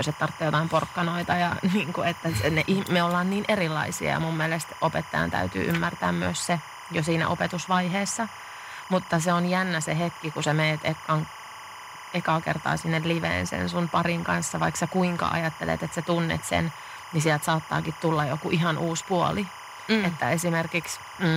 toiset tarvitsee jotain porkkanoita. Ja niin kuin, että ne, me ollaan niin erilaisia ja mun mielestä opettajan täytyy ymmärtää myös se jo siinä opetusvaiheessa. Mutta se on jännä se hetki, kun sä meet ekan ekaa kertaa sinne liveen sen sun parin kanssa, vaikka sä kuinka ajattelet, että sä tunnet sen, niin sieltä saattaakin tulla joku ihan uusi puoli Mm. Että esimerkiksi